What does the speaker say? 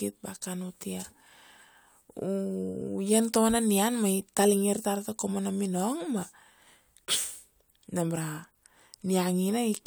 ba kan u tia u ian tavana nian ma i talingir tar ta kaum mana minong ma nam ra niangina i